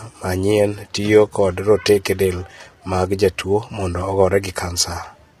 ma nyien, tiyo kod roteke del mag jatuo mondo ogore gi kansa.